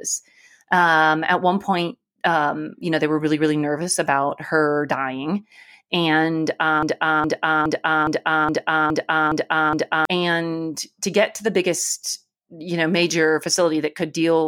Um, at one point, um, you know, they were really, really nervous about her dying. And um, And to get to the biggest, you know, major facility that could deal,